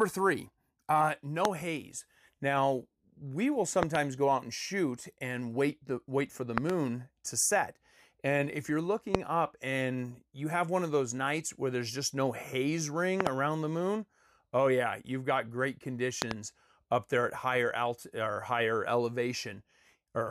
three, uh, no haze. Now, we will sometimes go out and shoot and wait the wait for the moon to set. And if you're looking up and you have one of those nights where there's just no haze ring around the moon, oh yeah, you've got great conditions up there at higher alt or higher elevation or